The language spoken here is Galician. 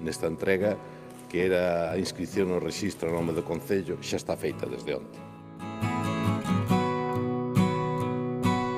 nesta entrega que era a inscripción no registro a nome do Concello xa está feita desde onte.